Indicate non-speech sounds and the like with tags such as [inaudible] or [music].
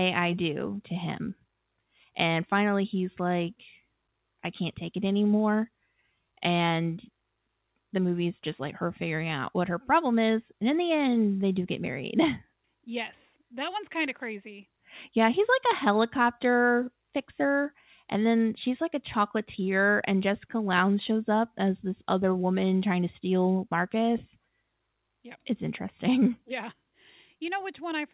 I do to him. And finally, he's like, I can't take it anymore. And the movie's just like her figuring out what her problem is. And in the end, they do get married. [laughs] yes. That one's kind of crazy. Yeah, he's like a helicopter fixer. And then she's like a chocolatier, and Jessica Lowndes shows up as this other woman trying to steal Marcus. Yeah. It's interesting. [laughs] Yeah. You know which one I